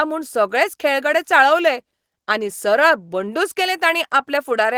म्हूण सगळेच खेळगडे चाळवले, आनी सरळ बंडूच केलें तांणी आपल्या फुडाऱ्याआड.